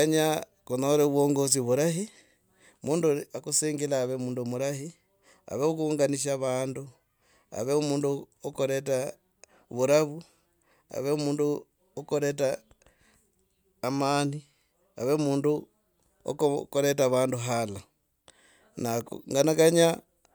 inganakanya kunyora vuongozi vurahi, mundu akusingila ave mundu murahi ave wokoungansha vandu. Ave mundu wokureta vuravu, ave mundu wokureta amani, ave woku, wokureta vandu halala. Naku nganakanya